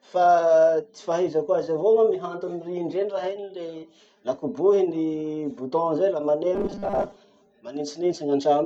Fa ty fahaizako azy avao, mihanto amy rindry eny raha iny le la kobohy ny bouton zay la maneno izy la manitsinitsy gn'antrano